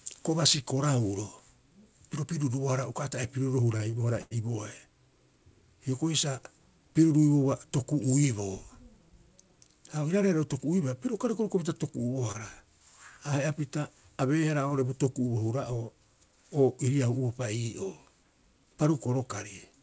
kobasi korauro, piro pirurubohara, uka ata'e pirururo a huraibohara iibooe. Hioko'i sa piruruibouba toku'uiboo. Ha oiraarei are o toku'uibaa piro uka rekorekopita toku'ubohara, a ahe'apita abeehara oo'ore bo toku'u bo hura'oo o iriau'uropa ii'oo, parukoro kari.